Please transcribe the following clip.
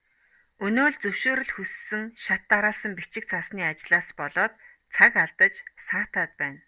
Өнөө л зөвшөөрөл хүссэн шат дараалсан бичиг цаасны ажлаас болоод цаг алдаж саатаад байна.